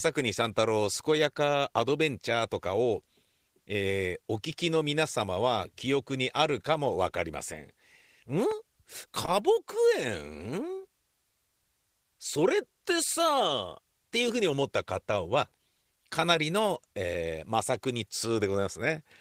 正国三太郎健やかアドベンチャーとかをえー、お聞きの皆様は記憶にあるかも分かりません。ん花木園それってさっていうふうに思った方はかなりの、えー、摩擦に2でございますね。